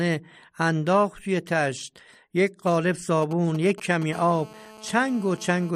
انداخت توی تشت یک قالب صابون یک کمی آب چنگ و چنگ و